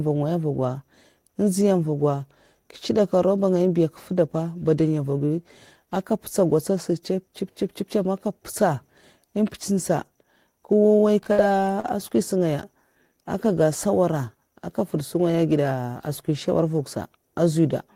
nvug'ngaya au vwugwa nki tsèɗak nomba shdaf ngaya biya'a mbèdam nyèm mvuwgwa ngaya ava'aka mpètsa ngwots sa mpèts mpèts a man nkè mpètsa sa nkr n'woy kèda a a skwi sa ngaya aka ga nsawara aka mfuda nsungaya an skwi nsawara nvuwgwa sa a nzwida'a